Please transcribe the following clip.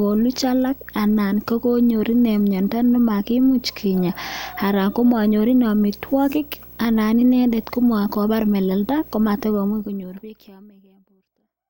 kokoluch alak anan konyor ine miando nemakimuch kinya anan manyor ine amitwokik anan inendet kobar melelda komaimuch kotokonyor beek cheyamekei eng borto.